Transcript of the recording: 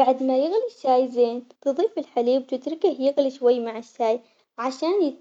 يغلي الشاي زين تضيف الحليب وتتركه يغلي شوي مع الشاي عشان يت-